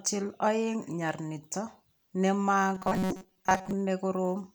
kochil aeng nyar niiton, ne ma ngoy ak ne korom.